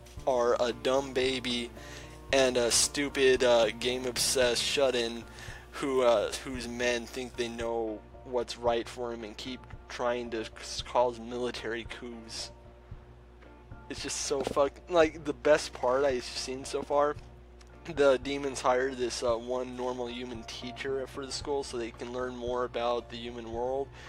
are a dumb baby and a stupid uh, game obsessed shut in who uh, whose men think they know what's right for him and keep trying to cause military coups. It's just so fuck. Like the best part I've seen so far, the demons hire this uh, one normal human teacher for the school so they can learn more about the human world,